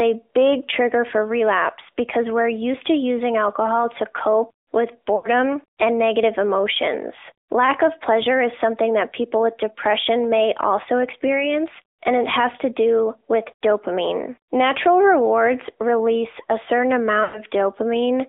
a big trigger for relapse because we're used to using alcohol to cope with boredom and negative emotions. Lack of pleasure is something that people with depression may also experience, and it has to do with dopamine. Natural rewards release a certain amount of dopamine,